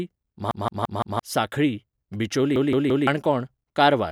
Mapusa, Sanquelim, Bicholim, Canacona, Karwar